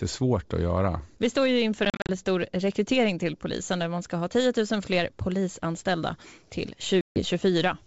svårt att göra. Vi står ju inför en väldigt stor rekrytering till polisen där man ska ha 10 000 fler polisanställda till 2024.